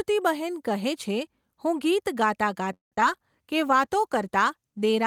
જાગૃતિબહેન કહે છે, હું ગીત ગાતાં ગાતાં કે વાતો કરતાં